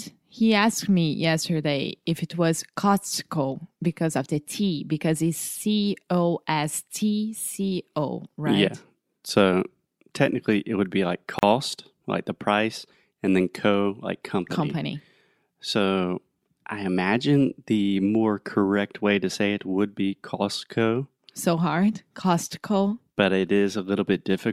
he asked me yesterday if it was Costco because of the T, because it's C O S T C O, right? Yeah. So technically, it would be like cost, like the price, and then co, like company. Company. So I imagine the more correct way to say it would be Costco so hard, Costco. But it is a little bit